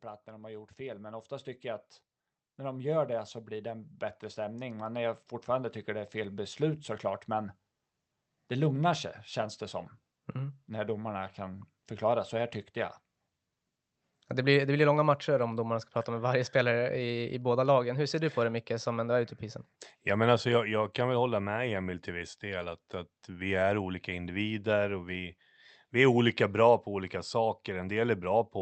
platt när de har gjort fel, men oftast tycker jag att när de gör det så blir det en bättre stämning. Man är fortfarande tycker det är fel beslut såklart, men det lugnar sig känns det som. Mm. När domarna kan förklara, så här tyckte jag. Det blir, det blir långa matcher om domarna ska prata med varje spelare i, i båda lagen. Hur ser du på det Micke, som ändå är ute på isen? Ja, men alltså jag, jag, kan väl hålla med Emil till viss del att, att vi är olika individer och vi, vi är olika bra på olika saker. En del är bra på